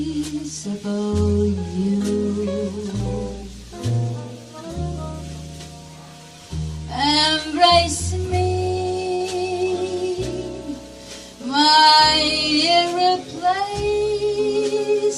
about you. Embrace me, my irreplaceable